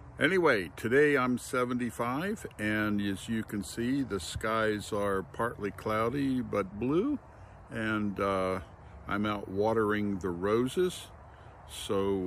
Anyway, today I'm 75, and as you can see, the skies are partly cloudy but blue, and uh, I'm out watering the roses so